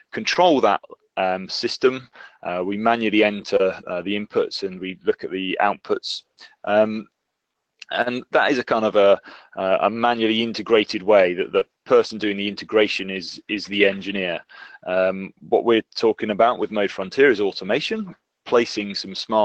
control that um, system. Uh, we manually enter uh, the inputs and we look at the outputs. Um, and that is a kind of a, uh, a manually integrated way that the person doing the integration is is the engineer. Um, what we're talking about with Mode Frontier is automation, placing some smart